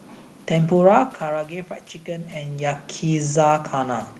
Tempura Karaage Fried Chicken and Yakizakana